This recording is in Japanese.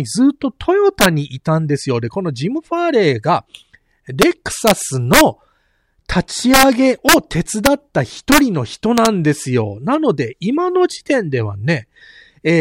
にずっとトヨタにいたんですよ。で、このジム・ファーレーが、レクサスの立ち上げを手伝った一人の人なんですよ。なので、今の時点ではね、え